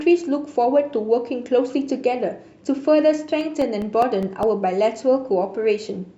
countries look forward to working closely together to further strengthen and broaden our bilateral cooperation